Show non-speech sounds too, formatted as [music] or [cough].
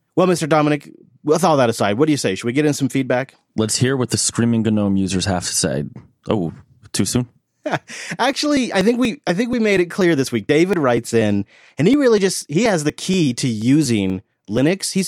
Well, Mr. Dominick, with all that aside, what do you say? Should we get in some feedback? Let's hear what the screaming gnome users have to say. Oh, too soon? [laughs] Actually, I think we I think we made it clear this week. David writes in and he really just he has the key to using Linux, he